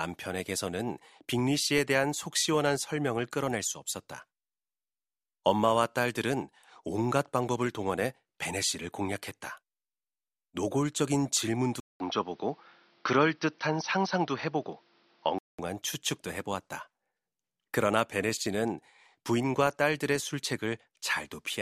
남편에게서는 빅리 씨에 대한 속 시원한 설명을 끌어낼 수 없었다. 엄마와 딸들은 온갖 방법을 동원해 베넷 씨를 공략했다. 노골적인 질문도 던져보고 그럴듯한 상상도 해보고 엉뚱한 추측도 해보았다. 그러나 베네 씨는 부인과 딸들의 술책을 잘도 피해